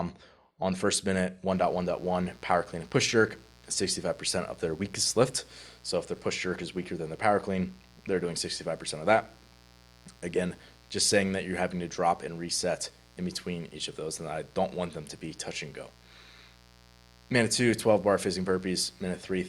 on first minute, 1.1.1 power clean and push jerk, 65% of their weakest lift. So if their push jerk is weaker than the power clean, they're doing 65% of that. Again, just saying that you're having to drop and reset in between each of those, and I don't want them to be touch and go. Minute two, 12 bar facing burpees, Minute three,